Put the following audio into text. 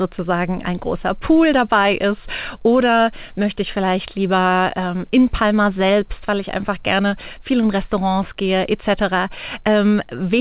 sozusagen ein großer Pool dabei ist? Oder möchte ich vielleicht lieber ähm, in Palma selbst, weil ich einfach gerne vielen Restaurants gehe, etc. Ähm, wem